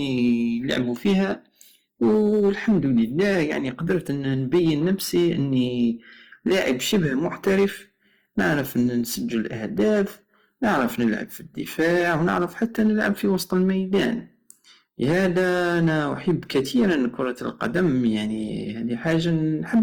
يلعبو فيها والحمد لله يعني قدرت نبين نفسي لاعب شبه محترف نعرف نسجل الاهداف نعرف نلعب في الدفاع نعرف حتى نلعب في وسط الميدان لهادا انا احب كتيرا كرة القدم هدي حاجة نحبها